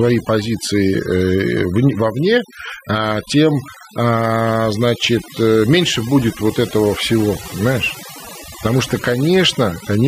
свои позиции э, вовне, а, тем а, значит, э, меньше будет вот этого всего, понимаешь? Потому что, конечно,